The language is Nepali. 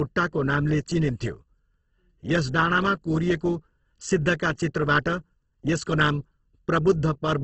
गुट्टाको नामले चिनिन्थ्यो, यस डाँडामा कोरिएको सिद्धका चित्रबाट यसको नाम 'प्रबुद्ध